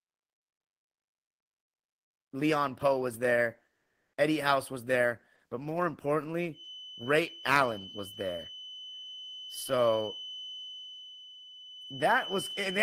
Leon Powe was there, Eddie House was there, but more importantly, Ray Allen was there. So that was, and they had a group